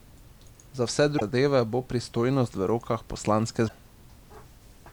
Za vse zadeve bo pristojnost v rokah poslanske